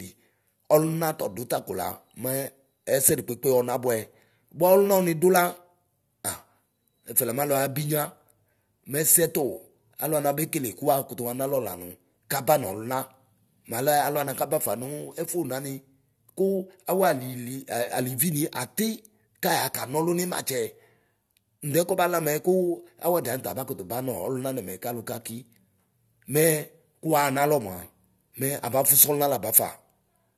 ɔluna tɔdu takola mɛɛ ɛsɛdi kpekpe ɔnabʋɛ. Bua ɔluna ɔnidula a ɛfɛla maluaa binya. Mɛsɛtu alu ana bekele kuwua kutu ɣanalɔ lanu kaba nɔluna mualɛ aluani kabafa nuɛ fuone ani; kuawualiliɛ alivini ati kaɣakanɔlu nimatsɛ. Ŋdɛ kɔbalawɛ kuu awuadianita aba kutu banɔɔ ɔluna nɛmɛ kalu kaki. Mɛɛ ku wuaɣa nalɔ mua mɛ abafusu ɔluna la bafa.